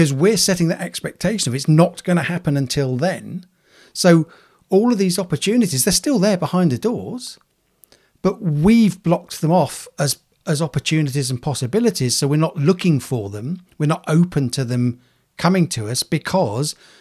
we're setting that expectation of it's not going to happen until then. So all of these opportunities, they're still there behind the doors, but we've blocked them off as as opportunities and possibilities. So we're not looking for them, we're not open to them coming to us because